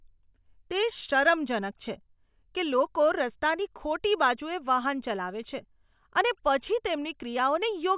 તે શરમજનક છે કે લોકો રસ્તાની ખોટી બાજુએ વાહન ચલાવે છે અને પછી તેમની ક્રિયાઓને